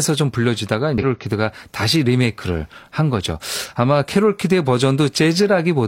좀 불려지다가 이제 캐롤 키드가 다시 리메이크를 한 거죠. 아마 캐롤 키드의 버전도 재즈라기보다는